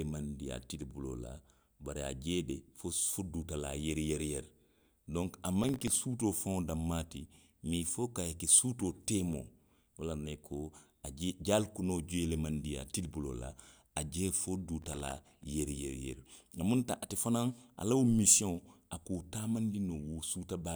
maŋ diiyaa tilibiloo la, bari a jee de fo suu, fo duutalaa yeri yeri yeri. Donku, a maŋ ke suutoo faŋo danmaa ti, mee ili foo ko a ye ke suutoo teemoo, wo laŋ na i ko a jee, jaali kunoo jee le maŋ diiyaa tilibiloo la, a jee fo duutalaa yeri yeri yeri. A munta ate fanaŋ, a la wo misiyoŋo, a ka wo taamandi noo wo suuta baa